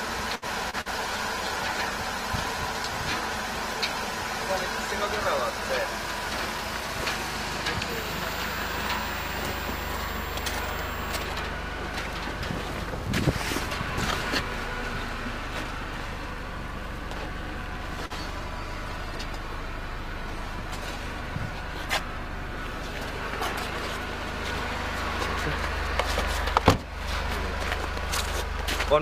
que gorące. Con